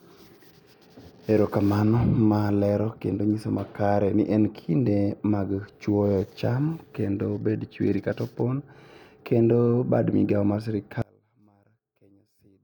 Erokamano ma lero kendo nyiso makare ni en kinde mag chuoyo cham kendo bed chuer katopon, kendo bad migao mar sirkal mar KSAID